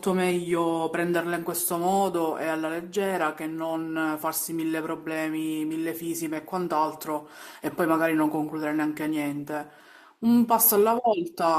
meglio prenderla in questo modo e alla leggera che non farsi mille problemi, mille fisime e quant'altro e poi magari non concludere neanche niente. Un passo alla volta,